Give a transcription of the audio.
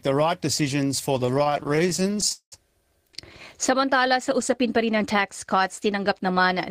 the right decisions for the right reasons. Samantala, sa usapin pa rin ng tax cuts, tinanggap naman